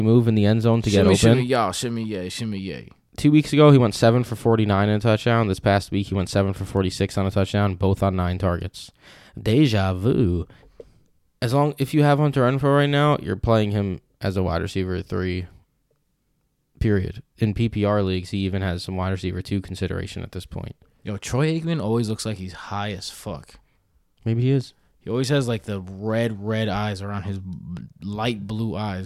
move in the end zone to shimmy, get open. Shimmy y'all, shimmy yay, shimmy yay two weeks ago, he went seven for 49 in a touchdown. This past week, he went seven for 46 on a touchdown, both on nine targets. Deja vu. As long if you have Hunter Renfrow right now, you're playing him as a wide receiver three. Period. In PPR leagues, he even has some wide receiver two consideration at this point. Yo, Troy Aikman always looks like he's high as fuck. Maybe he is. He always has like the red, red eyes around his light blue eyes.